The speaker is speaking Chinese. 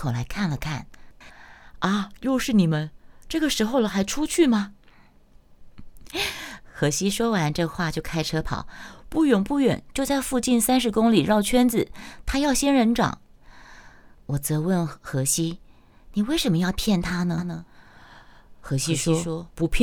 口来看了看，啊，又是你们！这个时候了还出去吗？荷西说完这话就开车跑，不远不远就在附近三十公里绕圈子。他要仙人掌。我责问荷西：“你为什么要骗他呢？”荷西说：“不骗